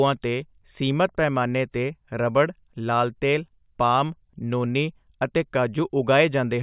'ਤੇ ਸੀਮਤ ਪੈਮਾਨੇ 'ਤੇ ਰਬੜ, ਲਾਲ ਤੇਲ, ਪਾਮ, ਨੋਨੀ ਅਤੇ ਕਾਜੂ ਉਗਾਏ ਜਾਂਦੇ